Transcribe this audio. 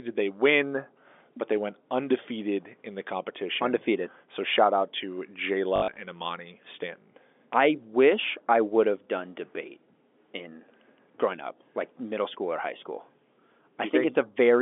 did they win, but they went undefeated in the competition. Undefeated. So shout out to Jayla and Amani Stanton. I wish I would have done debate in growing up, like middle school or high school. I think, it's a very